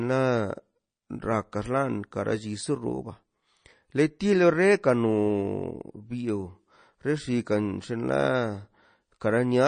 raka lanla le ti no rekano bio dixinkan xinla kara niaka